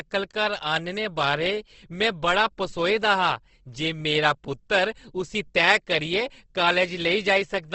cycle घर आह्‌नने बारै में बड़ा पसोए दा हा जे मारा पुत्तर उस्सी तैह् करियै काालज लेई जाई सकदा